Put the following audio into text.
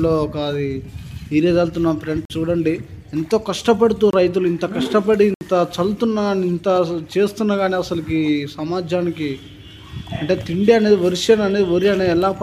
ఒక అది area చల్తున్నాం friends చూడండి ఎంతో కష్టపడుతూ రైతులు ఇంత కష్టపడి ఇంత చల్తున్నా ఇంత చేస్తున్నా కానీ అసలుకి సమాజానికి అంటే తిండి అనేది వర్షన్ అనేది వరి అనేది ఎలా